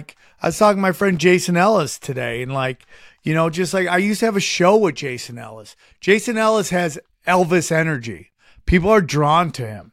I was talking to my friend Jason Ellis today, and like you know, just like I used to have a show with Jason Ellis. Jason Ellis has Elvis energy. People are drawn to him.